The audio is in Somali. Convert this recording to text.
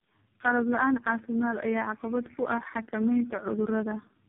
Qalab la'aan caafimaad ayaa caqabad ku ah xakameynta cudurrada.